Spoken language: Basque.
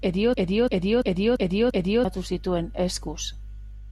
heriotza-zigor sinatu zituen, eskuz.